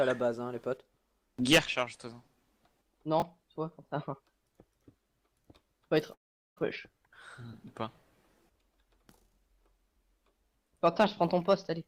à la base, hein, les potes. Guerre, charge, toi. Non, tu vois, comme ça. Faut être wesh. Ou pas. Attends, je prends ton poste, allez,